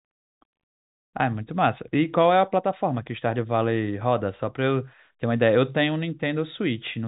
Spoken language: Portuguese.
Ah, é muito massa. E qual é a plataforma que o Stardew Valley roda? Só pra eu ter uma ideia. Eu tenho um Nintendo Switch. Não